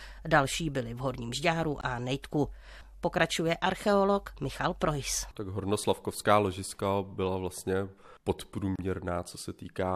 Další byly v Horním Žďáru a Nejtku pokračuje archeolog Michal Projs. Tak hornoslavkovská ložiska byla vlastně podprůměrná, co se týká